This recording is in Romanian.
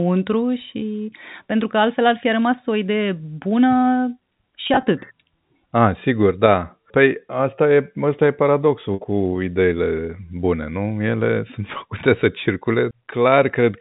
înăuntru, și pentru că altfel ar fi rămas o idee bună și atât. A, sigur, da. Păi asta e, asta e paradoxul cu ideile bune, nu? Ele sunt făcute să circule. Clar, cred